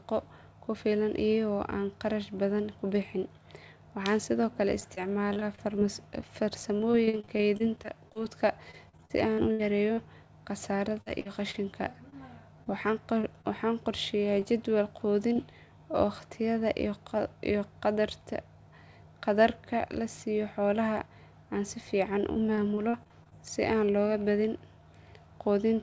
ku filan iyagoo aan kharash badan ku bixin. Waxaan sidoo kale isticmaalaa farsamooyin kaydinta quudka si aan u yareeyo khasaaraha iyo qashinka. Waxaan qorsheeyaa jadwal quudin oo waqtiyada iyo qadarka la siiyo xoolaha aan si fiican u maamulo si aan looga badin quudinta